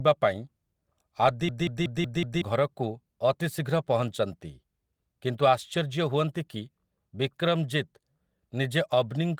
ପାଇଁ ଆଦି ଘରକୁ ଅତିଶୀଘ୍ର ପହଞ୍ଚନ୍ତି, କିନ୍ତୁ ଆଶ୍ଚର୍ଯ୍ୟ ହୁଅନ୍ତି କି ବିକ୍ରମ୍‌ଜିତ୍‌ ନିଜେ ଅବ୍ନୀଙ୍କ